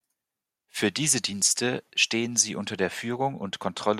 Für diese Dienste stehen sie unter der Führung und Kontrolle